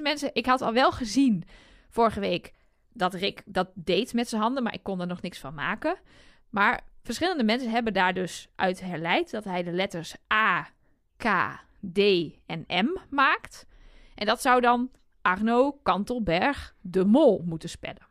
mensen, ik had al wel gezien vorige week dat Rick dat deed met zijn handen, maar ik kon er nog niks van maken. Maar verschillende mensen hebben daar dus uit herleid dat hij de letters A, K, D en M maakt. En dat zou dan Arno Kantelberg de Mol moeten spellen.